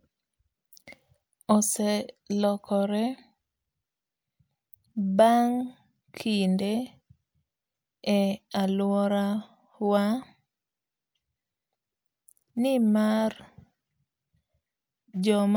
oselokore bang' kinde e aluorawa ni mar joma